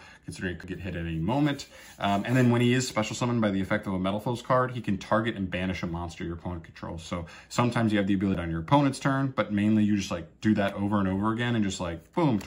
considering it could get hit at any moment. Um, and then when he is special summoned by the effect of a Metal Foes card, he can target and banish a monster your opponent controls. So sometimes you have the ability that on your opponent's turn, but mainly you just like do that over and over again and just like, boom,